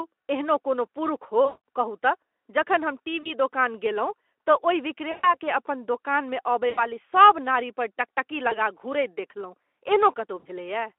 एहनो किओ पुरुष हो, कहू तऽ जखन हम टीवी दोकान गेलहुँ तँ ओहि विक्रेताकेँ अपन दोकानमे अबैवाली सब नारिपर टकटकी लगा घूरैत देखलहुँ, एहनो कतौ भेलैये।